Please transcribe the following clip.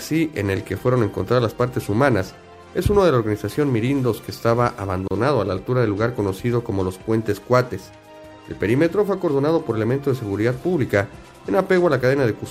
taxi en el que fueron encontradas las partes humanas es uno de la organización Mirindos que estaba abandonado a la altura del lugar conocido como los Puentes Cuates. El perímetro fue acordonado por elementos de seguridad pública en apego a la cadena de